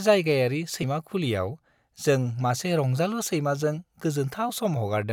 जायगायारि सैमा खुलियाव जों मासे रंजालु सैमाजों गोजोनथाव सम